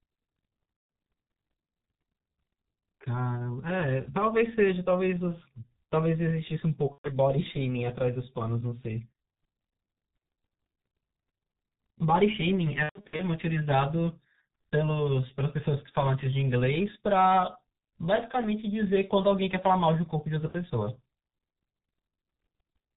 Caramba. É, talvez seja, talvez os. Talvez existisse um pouco body shaming atrás dos panos, não sei. Body shaming é um termo utilizado pelos, pelas pessoas que falam antes de inglês para basicamente dizer quando alguém quer falar mal de um corpo de outra pessoa.